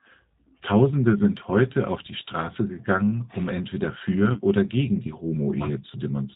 Tausende sind heute auf die Straße gegangen, um entweder für oder gegen die Homoehe zu